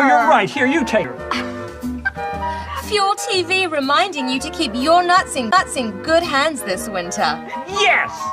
you're right. Here, you take dear. Fuel TV reminding you to keep your nuts in good hands this winter. Yes!